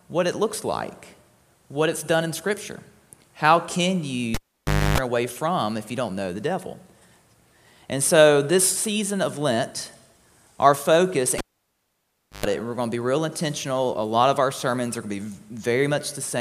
what it looks like, what it's done in Scripture. How can you away from if you don't know the devil? And so, this season of Lent, our focus, it, and we're going to be real intentional. A lot of our sermons are going to be very much the same